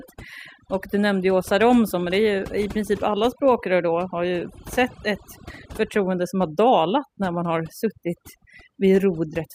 Och du nämnde ju Åsa Romson, men det är ju i princip alla språkrör då har ju sett ett förtroende som har dalat när man har suttit vid rodret